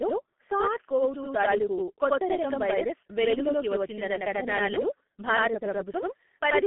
sirs CoV two తాలూకు కొత్త రకం వైరస్ వెలుగు లోకి వచ్చిందన్న కథనాలను భారత ప్రభుత్వం